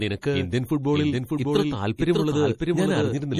നിനക്ക് ഇന്ത്യൻ ഫുട്ബോളിൽ ഇത്ര താല്പര്യള്ളത് ഞാൻ അറിഞ്ഞിരുന്നില്ല.